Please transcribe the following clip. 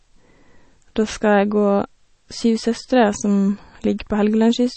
Da skal jeg gå Syv søstre, som ligger på Helgelandskysten.